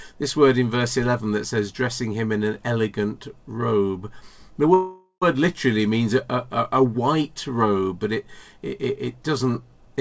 this word in verse 11 that says dressing him in an elegant robe. The word literally means a, a, a white robe, but it, it, it doesn't